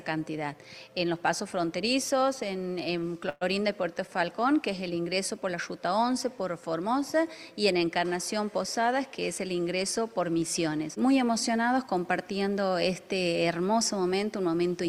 cantidad en los pasos fronterizos, en, Clorinda y Puerto Falcón, que es el ingreso por la Ruta 11, por Formosa, y en Encarnación Posadas, que es el ingreso por Misiones. Muy emocionados compartiendo este hermoso momento, un momento